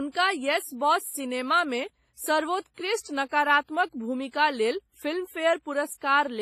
हुनका 'Yes Boss' सिनेमा मे सर्वोत्कृस्ट नकारात्मक भूमिका लेल फिल्मफेयर पुरस्कार